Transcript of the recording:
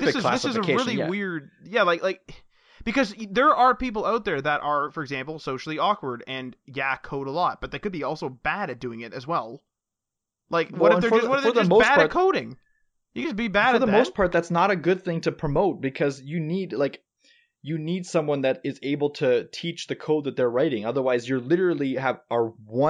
like, this is, classification this is a really yeah. weird yeah like like because there are people out there that are, for example, socially awkward and yeah, code a lot, but they could be also bad at doing it as well. Like, what well, if they're just, the, what if they're the just bad part, at coding? You just be bad for the that. most part. That's not a good thing to promote because you need like you need someone that is able to teach the code that they're writing. Otherwise, you're literally have are